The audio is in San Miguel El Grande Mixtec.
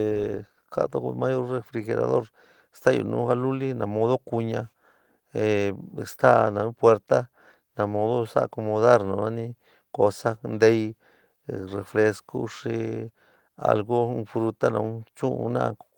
ee kaatoo mayo ku refrigerador staayo nuu joluli: na modo kunia e staa nau puerta nao modo soa como dar nanoni cosnateii, refesco xii, algo noun fruta nau chuu fenola